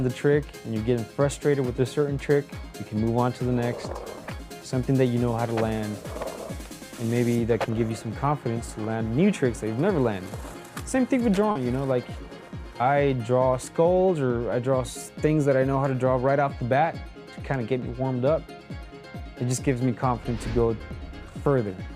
the trick and you're getting frustrated with a certain trick, you can move on to the next, something that you know how to land, and maybe that can give you some confidence to land new tricks that you've never landed. Same thing with drawing, you know, like I draw skulls or I draw things that I know how to draw right off the bat to kind of get me warmed up. It just gives me confidence to go further.